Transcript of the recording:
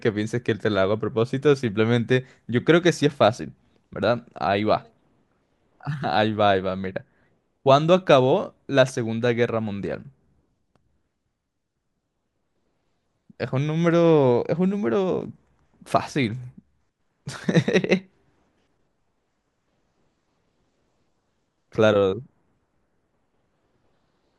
que pienses que te lo hago a propósito. Simplemente, yo creo que sí es fácil, ¿verdad? Ahí va, ahí va, ahí va, mira. ¿Cuándo acabó la Segunda Guerra Mundial? Es un número, es un número fácil. Claro,